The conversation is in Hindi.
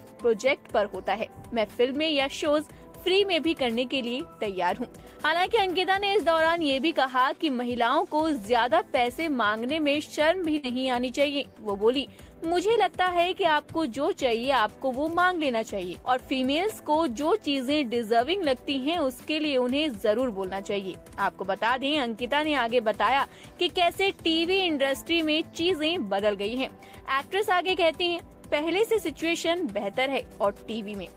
प्रोजेक्ट पर होता है मैं फिल्में या शोज फ्री में भी करने के लिए तैयार हूँ हालांकि अंकिता ने इस दौरान ये भी कहा कि महिलाओं को ज्यादा पैसे मांगने में शर्म भी नहीं आनी चाहिए वो बोली मुझे लगता है कि आपको जो चाहिए आपको वो मांग लेना चाहिए और फीमेल्स को जो चीजें डिजर्विंग लगती हैं उसके लिए उन्हें जरूर बोलना चाहिए आपको बता दें अंकिता ने आगे बताया कि कैसे टीवी इंडस्ट्री में चीजें बदल गई हैं। एक्ट्रेस आगे कहती हैं पहले से सिचुएशन बेहतर है और टीवी में